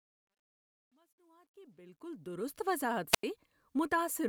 پر مصنوعات کی بالکل درست وضاحت سے متاثر